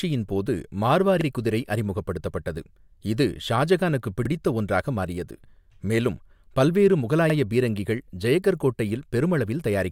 ஆட்சியின் போது, மார்வாரி குதிரை அறிமுகப்படுத்தப்பட்டது, இது ஷாஜகானுக்கு பிடித்த ஒன்றாக மாறியது, மேலும் பல்வேறு முகலாய பீரங்கிகள் ஜெயகர் கோட்டையில் பெருமளவில்